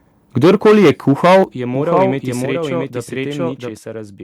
Kdorkoli je kuhal, je moral imeti srečo, da pri tem ni česa razbil.